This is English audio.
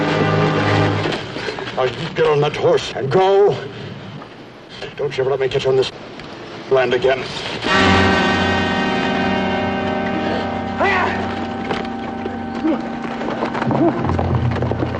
Now you get on that horse and go. Don't you ever let me catch on this land again.